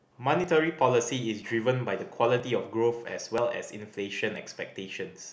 monetary policy is driven by the quality of growth as well as inflation expectations